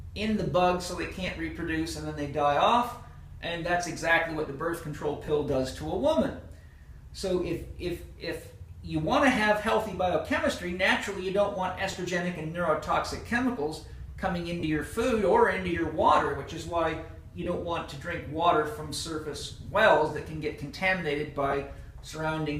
in the bug so they can't reproduce and then they die off. And that's exactly what the birth control pill does to a woman. So if, if, if you want to have healthy biochemistry, naturally you don't want estrogenic and neurotoxic chemicals coming into your food or into your water, which is why you don't want to drink water from surface wells that can get contaminated by surrounding